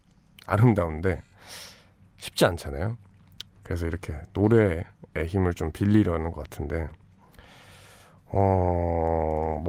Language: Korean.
아름다운데 쉽지 않잖아요. 그래서 이렇게 노래의 힘을 좀 빌리려는 것 같은데 어,